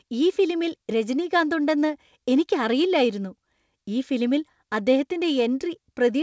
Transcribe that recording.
! ഈ ഫിലിമിൽ രജനികാന്ത് ഉണ്ടെന്ന് എനിക്കറിയില്ലായിരുന്നു. ഈ ഫിലിമിൽ അദ്ദേഹത്തിന്‍റെ എൻട്രി